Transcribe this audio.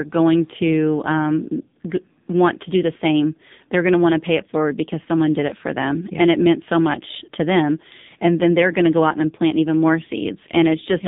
going to um, g- want to do the same they're going to want to pay it forward because someone did it for them yeah. and it meant so much to them and then they're going to go out and plant even more seeds and it's just yeah.